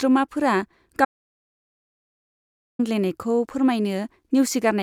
सोद्रोमाफोरा गाव नांज्लायलायनायखौ फोरमायनो नेवसिगारनायखौ